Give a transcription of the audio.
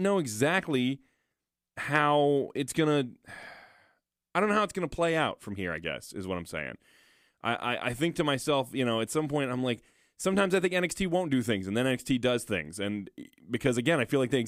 know exactly how it's gonna. I don't know how it's gonna play out from here. I guess is what I'm saying. I, I, I think to myself, you know, at some point I'm like, sometimes I think NXT won't do things, and then NXT does things, and because again, I feel like they